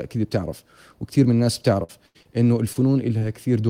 اكيد بتعرف وكثير من الناس بتعرف انه الفنون لها كثير